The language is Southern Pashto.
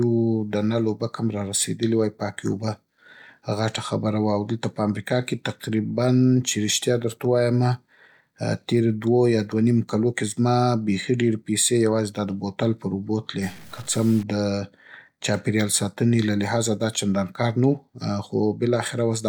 و، د نل اوبه کم رارسېدلي وای، پاکې اوبه، غټه خبره وه. او دلته په امريکا کې تقریبن چې ريشتیا درته ووايمه تېرو دوو يا دوه نيمو کلو کې زما بېخي ډېرې پیسې یوازې دا د بوتل پر اوبو تلې. که څم د چاپېريال ساتنې له لحاظه دا چندان کار نه و. خو بېلاخره اوس